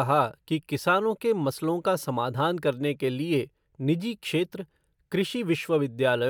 कहा कि किसानों के मसलों का समाधान करने के लिए निजी क्षेत्र, कृषि विश्वविद्यालयों,